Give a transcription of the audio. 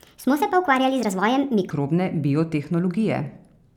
Smo se pa ukvarjali z razvojem mikrobne biotehnologije.